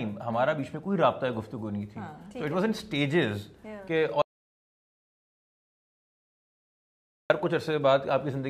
हमारा बीच में कोई रबता गुफ्तु नहीं थी तो इट वॉज इन स्टेजेस कि हर कुछ अरसे बाद आपकी ज़िंदगी